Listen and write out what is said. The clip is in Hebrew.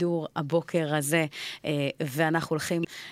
הבוקר הזה, uh, ואנחנו הולכים